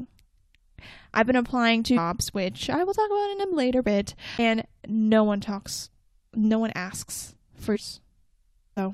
I've been applying to jobs, which I will talk about in a later bit, and no one talks, no one asks for cares. So,